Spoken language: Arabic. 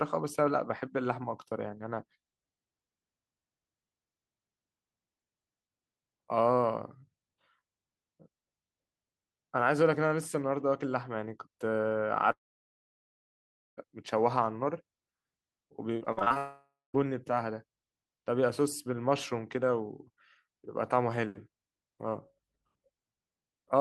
الفراخ اه بس انا لا بحب اللحمه اكتر يعني انا اه انا عايز اقول لك ان انا لسه النهارده واكل لحمه يعني كنت آه، عارف بتشوحها على النار وبيبقى معاها البني بتاعها ده ده بيبقى صوص بالمشروم كده وبيبقى طعمه حلو اه